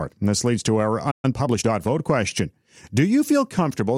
And this leads to our unpublished vote question. Do you feel comfortable